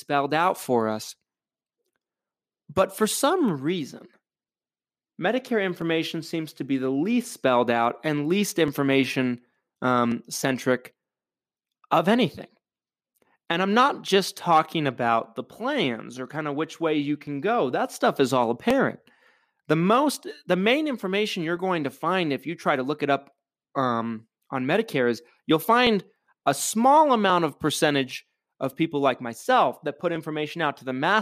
spelled out for us. But for some reason, Medicare information seems to be the least spelled out and least information um, centric of anything. And I'm not just talking about the plans or kind of which way you can go. That stuff is all apparent. The most, the main information you're going to find if you try to look it up um, on Medicare is you'll find a small amount of percentage of people like myself that put information out to the masses